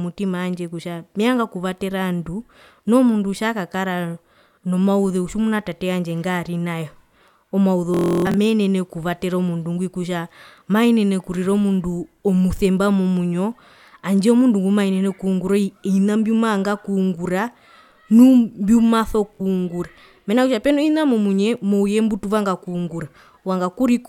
komutima wandje kutja mevanga okuvatera ovandu nu omundu tjakakara nomauzeu tjimuna tate yandje ngari nayo omauzeu nga menene okuvatera omundu ngwi kutja maenene okurira omundu omusemba momwinyo handje omundu ngumaenene okungura ovina mbimavanga okungura nu mbimaso kungura mena rokutja penovina momwinyo mouye mbutuvanga okungura uvanga